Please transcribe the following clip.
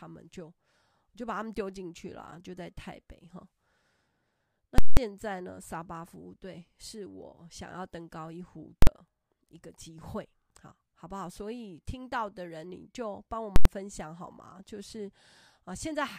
们就就把他们丢进去了，就在台北哈。那现在呢，沙巴服务队是我想要登高一呼的一个机会，好好不好？所以听到的人，你就帮我们分享好吗？就是啊，现在还